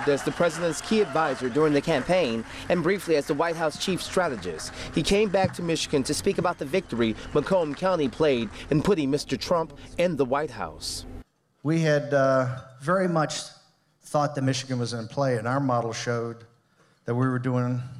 as the president's key advisor during the campaign and briefly as the White House chief strategist. He came back to Michigan to speak about the victory Macomb County played in putting Mr. Trump in the White House. We had uh, very much thought that Michigan was in play, and our model showed that we were doing